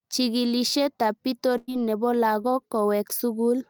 Chig'ilishet ab pitonin nepo lakok kowek sukul